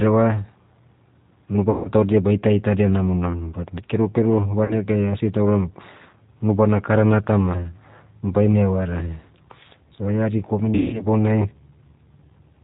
hereva. Unubana taudia baita itadia namonamo badina kekeru vanegai asi tauram, unubana karana tama, baine vara. So ai ari community ibounai,